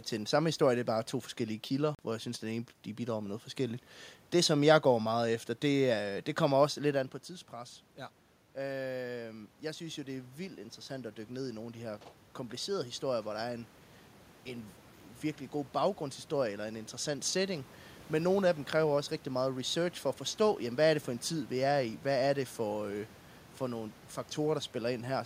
til den samme historie, det er bare to forskellige kilder, hvor jeg synes, den ene de bidrager med noget forskelligt. Det, som jeg går meget efter, det, er, det kommer også lidt an på tidspres. Ja. Øh, jeg synes jo, det er vildt interessant at dykke ned i nogle af de her komplicerede historier, hvor der er en, en virkelig god baggrundshistorie eller en interessant setting. Men nogle af dem kræver også rigtig meget research for at forstå, jamen, hvad er det for en tid, vi er i? Hvad er det for... Øh, for nogle faktorer, der spiller ind her.